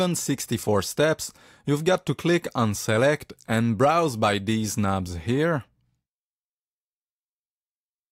64 steps, you've got to click on Select and browse by these knobs here.